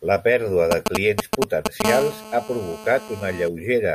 La pèrdua de clients potencials ha provocat una lleugera